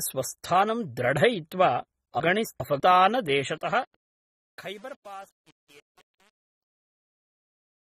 स्वस्थानं द्रढयित्वा अफगाणिस्तानदेशतः खैबर्पास् इत्येतस्मात् दक्षिणदिशि